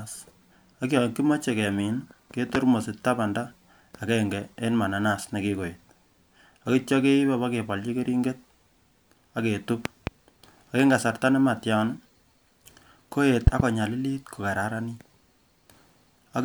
ak yoon kimoche kemin ketormosi tabanda akeng'e en mananas nekikoet, akityo keib abakebolchi kering'et aketub ak en kasarta nematian koeet akonyalilit kokararanit,